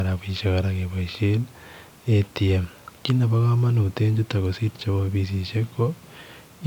rapisheek kebaisheen ii ATM kit nebo kamanut kosiir ce bo offissiek ii ko